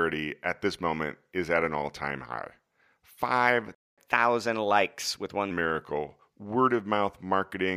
at this moment is at an all time high. 5,000 likes with one miracle. Word of mouth marketing